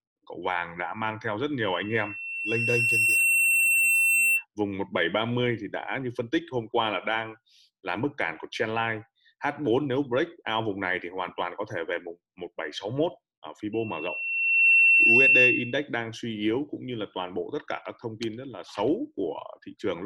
cậu vàng đã mang theo rất nhiều anh em lênh đênh trên biển à, vùng 1730 thì đã như phân tích hôm qua là đang là mức cản của trendline H4 nếu break out vùng này thì hoàn toàn có thể về vùng 1761 ở Fibo mở rộng USD index đang suy yếu cũng như là toàn bộ tất cả các thông tin rất là xấu của thị trường